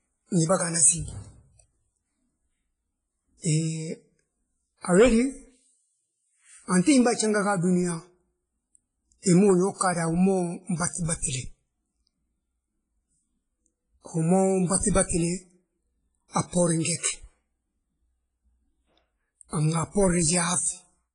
ngi bâgaana He a antimbaa jjanga ga a dúniyaa, hi ma húriyaa ugaadi a wi ma ubaŧibaŧile, uma ubaŧibaŧile a bboorin geg, nga a bboorin gyaaŧ,